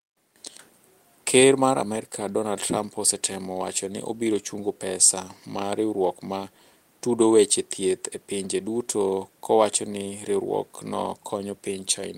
Ker mar Amerika, Donald Trump osetemo wacho ni obiro chungo pesa ma riwruok ma tudo weche thieth e pinje duto , kowacho ni riwruogno konyo piny China